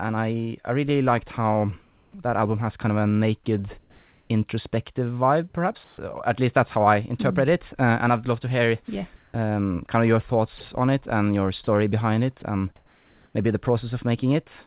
and I, I really liked how that album has kind of a naked, introspective vibe, perhaps. At least that's how I interpret mm. it. Uh, and I'd love to hear yeah. um, kind of your thoughts on it and your story behind it and maybe the process of making it,